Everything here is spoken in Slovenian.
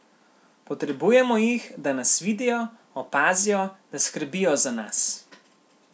Potrebujemo jih, da nas vidijo, opazijo, da skrbijo za nas.